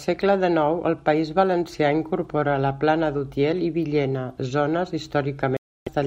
segle dènou el País Valencià incorpora la Plana d'Utiel i Villena, zones històricament